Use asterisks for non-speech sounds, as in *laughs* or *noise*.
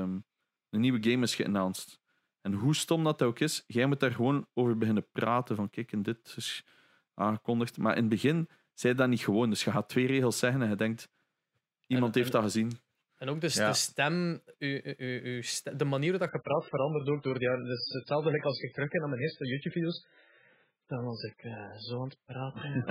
een nieuwe game is geannounced. En hoe stom dat ook is, jij moet daar gewoon over beginnen praten. Van kijk, en dit is aangekondigd. Maar in het begin zei dat niet gewoon. Dus je gaat twee regels zeggen en je denkt, iemand heeft dat gezien. En ook dus de stem, u, u, u, de manier dat je praat verandert ook door de jaren. Dus hetzelfde als ik terugkijk naar mijn eerste YouTube-video's. Dan was ik eh, zo aan het praten. *laughs*